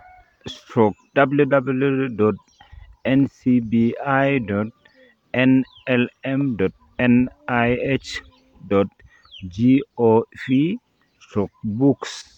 http://www.ncbi.nlm.nih.gov/books/NBK131811/#coffin